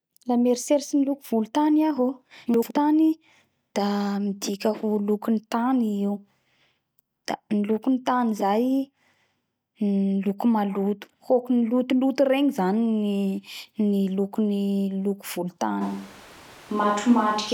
La mieritseritsy ny loko volotany aho o volotany da midika ho lokony tany da ny lokony tany zay loko maloto hokany lotoloto regny zany ny ny lokony lokony volotany matromatroky